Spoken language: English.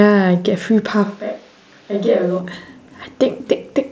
ya get free puff back I get a lot I take take take